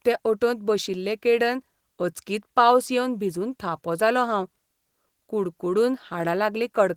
ऑटोंत बशिल्लेकेडन अचकीत पावस येवन भिजून थापो जालों हांव. कुडकुडून हाडां लागलीं